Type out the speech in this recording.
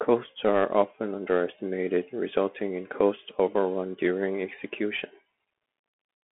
Costs are often underestimated, resulting in cost overrun during execution.